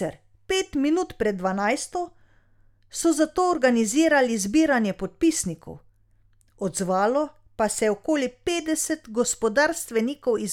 pet minut pred dvanajsto, so zato organizirali zbiranje podpisnikov, odzvalo pa se je okoli petdeset gospodarstvenikov iz